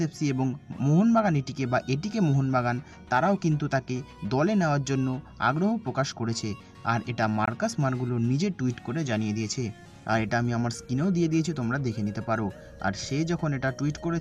FC এবং মোহনবাগান এটিকে বা এটিকে মোহনবাগান তারাও কিন্তু তাকে দলে না নেওয়ার জন্য আগ্রহ প্রকাশ করেছে আর এটা মার্কাস মার্গুলো নিজে টুইট করে জানিয়ে দিয়েছে আর এটা আমি আমার স্ক্রিনেও দিয়ে দিয়েছি তোমরা দেখে নিতে পারো আর সে যখন এটা টুইট করেছে